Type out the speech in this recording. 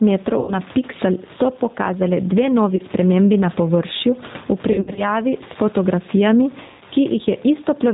metrov na piksel so pokazale dve novi spremembi na površju, v primerjavi s fotografijami, ki jih je isto